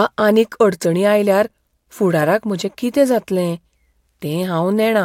आनीक अडचणी आयल्यार फुडाराक म्हजें कितें जातलें तें हांव नेणां.